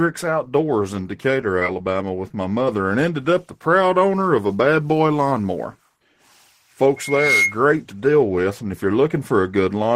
Outdoors in Decatur, Alabama with my mother and ended up the proud owner of a bad boy lawnmower. Folks there are great to deal with, and if you're looking for a good